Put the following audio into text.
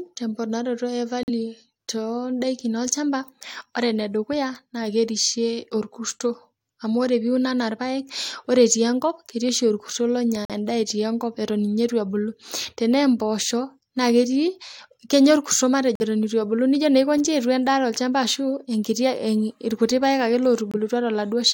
temponaroto ee value too daikin olchamba ore enedukuya naa kerishie orkurto amu tenaa irpaek naa ketii oshi orkurto lotii enkop Eton eitu ebulu tenaa mboshok naa Kenya orkurto Eton eitu ebulu nijo aikoji etua endaa tolchamba ashu irkuti paek otubulua too lodua